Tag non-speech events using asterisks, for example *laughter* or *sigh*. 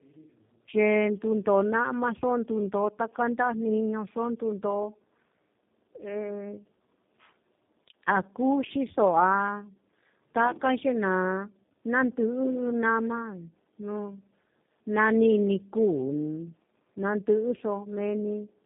ye ndundó na'maso, ndundó taka ndajniñoso ndundó *hesitation* a kuxiso a taka ye naá, nandɨ'ɨ ɨ́ɨ́n na'ma, jnu nani ni kuu nandɨ'ɨso meni